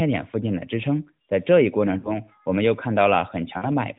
千点附近的支撑。在这一过程我们又看到了很强的买